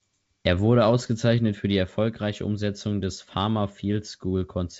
Er wurde ausgezeichnet für die erfolgreiche Umsetzung des „Farmer Field School“-Konzepts